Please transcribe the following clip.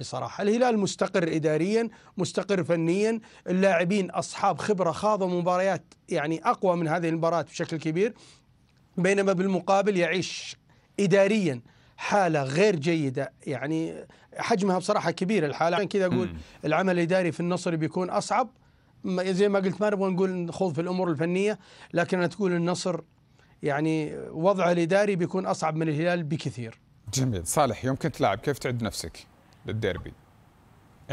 بصراحه الهلال مستقر اداريا مستقر فنيا اللاعبين اصحاب خبره خاضوا مباريات يعني اقوى من هذه المباراه بشكل كبير بينما بالمقابل يعيش اداريا حاله غير جيده يعني حجمها بصراحه كبير الحاله كذا اقول العمل الاداري في النصر بيكون اصعب زي ما قلت ما نبغى نقول نخوض في الامور الفنيه لكن انا تقول النصر يعني وضعه الاداري بيكون اصعب من الهلال بكثير. جميل صالح يوم كنت لاعب كيف تعد نفسك للديربي؟